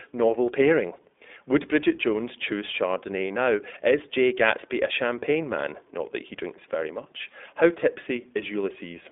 novel pairing. Would Bridget Jones choose Chardonnay now? Is Jay Gatsby a champagne man? Not that he drinks very much. How tipsy is Ulysses?